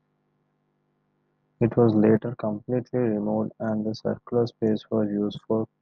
It was later completely removed and the circular space was used for